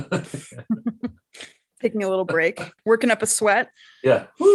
Taking a little break, working up a sweat. Yeah.